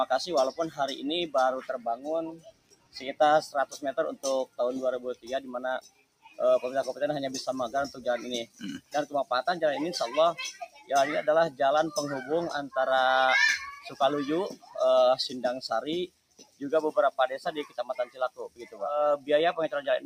kasih walaupun hari ini baru terbangun sekitar 100 meter untuk tahun 2003 di mana uh, eh, pemerintah kabupaten hanya bisa magar untuk jalan ini. Hmm. Dan kemampatan jalan ini insya Allah jalan ini adalah jalan penghubung antara Sukaluyu, uh, Sindang Sari, juga beberapa desa di Kecamatan Cilaku begitu Pak. E, biaya pengecoran jalan